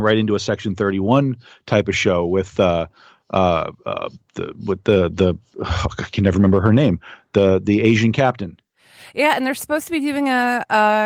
right into a section 31 type of show with uh uh, uh the, with the the oh, I can never remember her name the the Asian captain yeah, and they're supposed to be doing a, a